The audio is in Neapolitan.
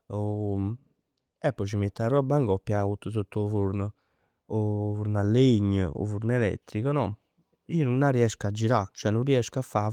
'o e poj c' miett 'a robb ngopp e 'a miett sott 'o furn. 'O furn a legna, 'o furn elettrico no?. Ij nun 'a riesco a girà, ceh nun riesco a fa 'a